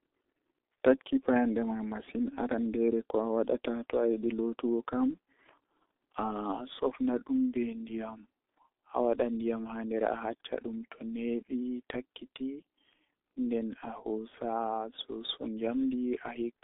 kam ahubba hiite awada ndiyam haa nder fande nden asakkina gerede ma haa nder a acca geraade man dolla dolla dolla jei wakkati sedda jam awara a itta